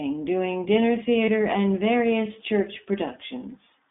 doing dinner theater and various church productions.